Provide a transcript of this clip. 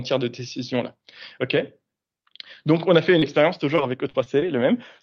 frontière de décision là. Ok. Donc, on a fait une expérience toujours avec E3C, le même,